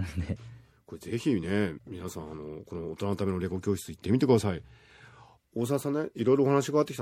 んでこれぜひね皆さんあのこの大人のためのレゴ教室行ってみてください大沢さんねいろいろお話があってきた